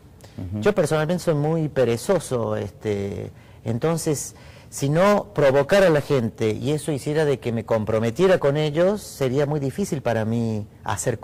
Yo personalmente soy muy perezoso, este, entonces si no provocara a la gente y eso hiciera de que me comprometiera con ellos, sería muy difícil para mí hacer